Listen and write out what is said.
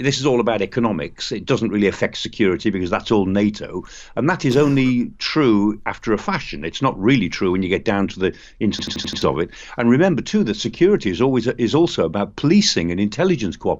this is all about economics. It doesn't really affect security because that's all NATO, and that is only true after a fashion. It's not really true when you get down to the into of it. And remember too that security is always is also about policing and intelligence